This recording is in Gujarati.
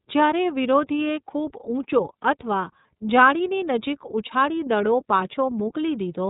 જ્યારે વિરોધીએ ખૂબ ઊંચો અથવા જાળીની નજીક ઉછાળી દડો પાછો મોકલી દીધો